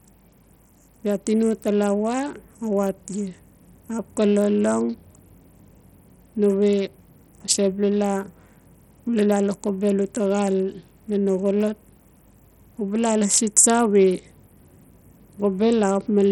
Bia tino talawa awatia axap ka lolong nawe u sabla mula lo lokbel uta xaal laan no xolot uba la lasi tsa we xobel axa male